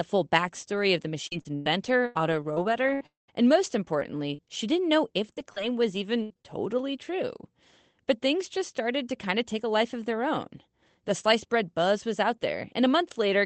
the full backstory of the machine's inventor, Otto Rohwedder, and most importantly, she didn't know if the claim was even totally true. But things just started to kind of take a life of their own. The sliced bread buzz was out there, and a month later,